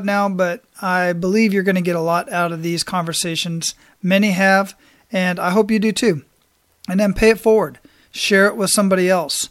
now, but I believe you're going to get a lot out of these conversations. Many have, and I hope you do too. And then pay it forward, share it with somebody else.